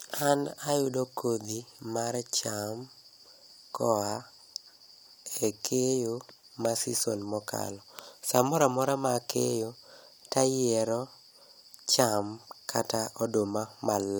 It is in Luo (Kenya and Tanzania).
An ayudo kodhi mar cham koa e keyo ma season mokalo. Samoramora makeyo tayiero cham kata oduma maler.